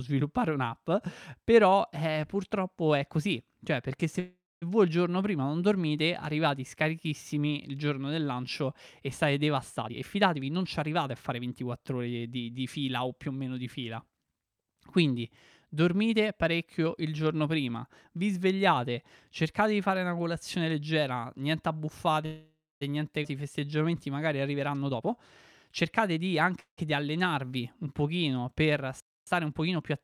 sviluppare un'app, però eh, purtroppo è così. Cioè, perché se voi il giorno prima non dormite, arrivate scarichissimi il giorno del lancio e state devastati. E fidatevi, non ci arrivate a fare 24 ore di, di fila o più o meno di fila. Quindi dormite parecchio il giorno prima, vi svegliate, cercate di fare una colazione leggera, niente abbuffate, niente i festeggiamenti magari arriveranno dopo cercate di, anche di allenarvi un pochino per stare un pochino più attivi durante